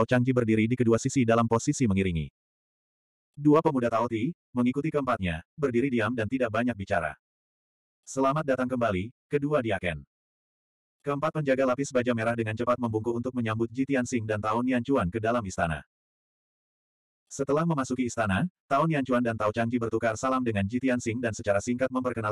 Tao Changji berdiri di kedua sisi dalam posisi mengiringi. Dua pemuda Tao Ti, mengikuti keempatnya, berdiri diam dan tidak banyak bicara. Selamat datang kembali, kedua diaken. Keempat penjaga lapis baja merah dengan cepat membungkuk untuk menyambut Jitian Sing dan Tao Nianchuan ke dalam istana. Setelah memasuki istana, Tao Nianchuan dan Tao Changji bertukar salam dengan Ji Tianxing dan secara singkat memperkenalkan